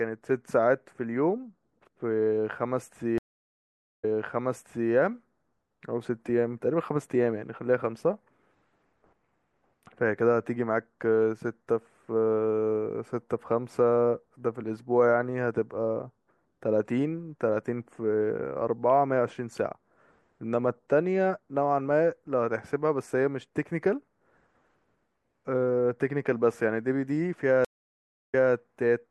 كانت ست ساعات في اليوم في خمس أيام أو ست أيام تقريبا خمس أيام يعني خليها خمسة فهي كده هتيجي معاك آه، ستة في آه، ستة في خمسة ده في الأسبوع يعني هتبقى تلاتين تلاتين في أربعة مية وعشرين ساعة إنما التانية نوعا ما لو هتحسبها بس هي مش تكنيكال تكنيكال بس يعني دي بي دي فيها